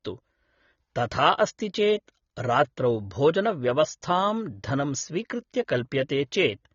तथा अस्ति चेत् रात्रौ भोजनव्यवस्थां धनं स्वीकृत्य कल्प्यते चेत्